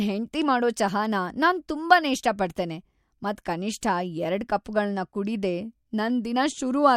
ಹೆಂಡ್ತಿ ಮಾಡೋ ಚಹಾನ ನಾನ್ ತುಂಬಾನೇ ಇಷ್ಟ ಪಡ್ತೇನೆ ಮತ್ ಕನಿಷ್ಠ ಎರಡು ಕಪ್ಗಳನ್ ಕುಡಿದೆ ನನ್ ದಿನ ಶುರು